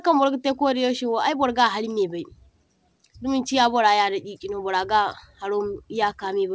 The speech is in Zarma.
kaŋ bar ga te ko dayau she wo ai bar ga hari me bai, da maŋ chi ya bara ya dakiki no, bara ga haro iyaka me bai